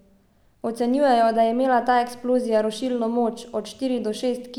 Ocenjujejo, da je imela ta eksplozija rušilno moč od štiri do šest